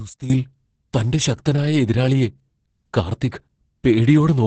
ഗുസ്തിയിൽ തന്റെ ശക്തനായ എതിരാളിയെ കാർത്തിക് പേടിയോടെ